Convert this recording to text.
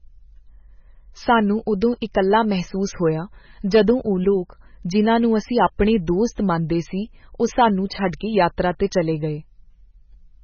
ਸਾਨੂੰ ਉਦੋਂ ਇਕੱਲਾ ਮਹਿਸੂਸ ਹੋਇਆ ਜਦੋਂ ਉਹ ਲੋਕ ਜਿਨ੍ਹਾਂ ਨੂੰ ਅਸੀਂ ਆਪਣੇ ਦੋਸਤ ਮੰਨਦੇ ਸੀ ਉਹ ਸਾਨੂੰ ਛੱਡ ਕੇ ਯਾਤਰਾ 'ਤੇ ਚੱਲੇ ਗਏ।